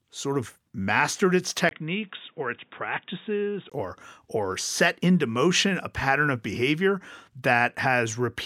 sort of mastered its techniques or its practices or or set into motion a pattern of behavior that has